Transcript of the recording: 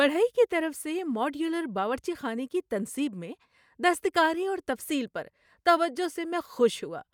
بڑھئی کی طرف سے ماڈیولر باورچی خانے کی تنصیب میں دستکاری اور تفصیل پر توجہ سے میں خوش ہوا۔